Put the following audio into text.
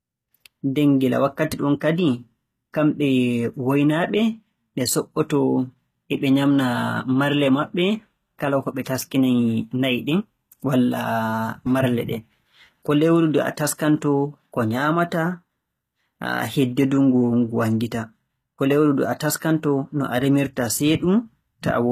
Nden gila wakkati ɗum kadi kamɓe waynaaɓe ɓe so"oto e ɓe nyaamna marle maɓɓe kala ko ɓe taskini na'i ɗin walla maral leɗɗe. Ko lewru ndu a taskantoo ko nyaamata hiddee ndunngu wonngu wanngita, ko lewru ndu a taskantoo no remirta seeɗu to a